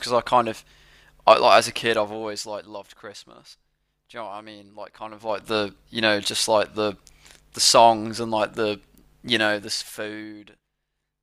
because I kind of I like as a kid I've always like loved Christmas. Do you know what I mean? Like kind of like the you know just like the the songs and like the you know this food